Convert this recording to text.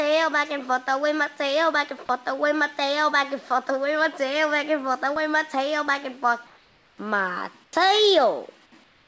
tail back and forth, I wave my tail back and forth, I wave my tail back and forth, I wave my tail back and forth, I wave my tail back and forth, my tail